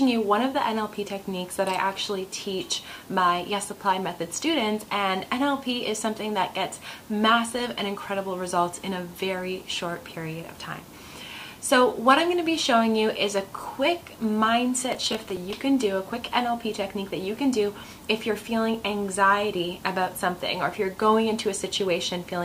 you one of the NLP techniques that I actually teach my Yes Supply Method students and NLP is something that gets massive and incredible results in a very short period of time. So what I'm going to be showing you is a quick mindset shift that you can do, a quick NLP technique that you can do if you're feeling anxiety about something or if you're going into a situation feeling